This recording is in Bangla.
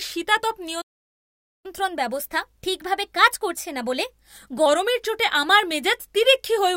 শীতাতপ নিয়ন্ত্রণ ব্যবস্থা ঠিকভাবে কাজ করছে না বলে গরমের চোটে আমার মেজাজ তিরিক্ষি হয়ে